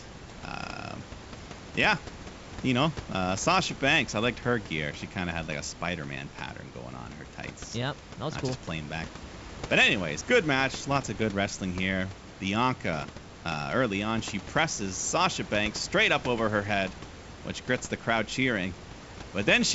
um, yeah, you know, uh, Sasha Banks, I liked her gear. She kind of had like a Spider Man pattern going on her tights. Yep, that was not cool. just plain back. But anyways, good match. Lots of good wrestling here. Bianca, uh, early on, she presses Sasha Banks straight up over her head, which grits the crowd cheering. But then she